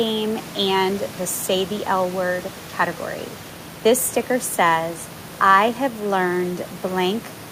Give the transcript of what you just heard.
game and the Say the L Word category. This sticker says, I have learned blank